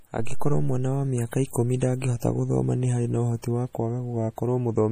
angĩkorwo mwana wa mĩaka ikũmi ndangĩhota gũthoma nĩ hari na ũhoti wa kwaga gũgakorwo mũthomi